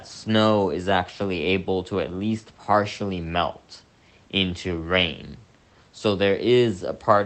snow is actually able to at least partially melt into rain. So there is a part